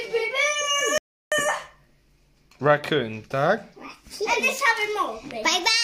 Raccoon, dog. And let's have a more baby. Bye